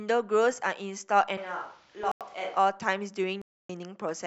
window grilles are installed and are locked at all times during cleaning